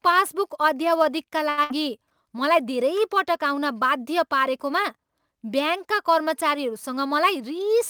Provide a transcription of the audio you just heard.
passbook अद्यावधिकका लागि मलाई धेरै पटक आउन बाध्य पारेकोमा ब्याङ्कका कर्मचारीहरूसँग मलाई रिस